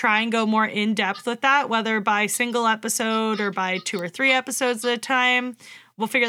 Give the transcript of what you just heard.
try and go more in depth with that, whether by single episode or by two or three episodes at a time. We'll figure